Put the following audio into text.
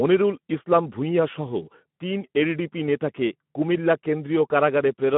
মনিরুল ইসলাম ভূঁইয়া সহ তিন এলডিপি নেতাকে কুমিল্লা কেন্দ্রীয় কারাগারে প্রেরণ